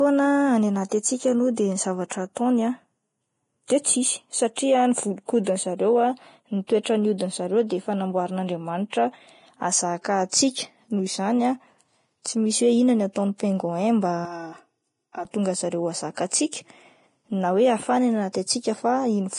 foana any anaty hatsika aloha de ny zavatra hataony ah de tsisy satria ah ny volo-kodin'ny zareo, ny toetran'ny hodin'ny zareo de efa namboarin'Andriamanitra ahazaka hatsika noho izany tsy misy hoe inona no ataon'ny pingouin mba ahatonga an'ny zareo ahazaka hatsiaka na hoe hafana any anaty hatsika fa iny